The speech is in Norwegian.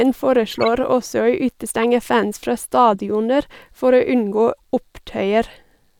foreslår også å utestenge fans fra stadioner for å unngå opptøyer.